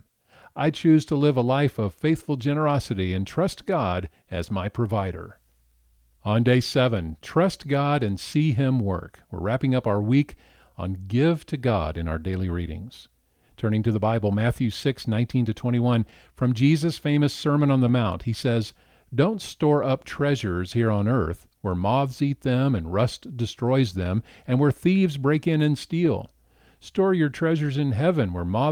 I choose to live a life of faithful generosity and trust God as my provider. On day seven, trust God and see Him work. We're wrapping up our week on Give to God in our daily readings. Turning to the Bible, Matthew 6, 19 to 21, from Jesus' famous Sermon on the Mount, he says, Don't store up treasures here on earth, where moths eat them and rust destroys them, and where thieves break in and steal. Store your treasures in heaven, where moths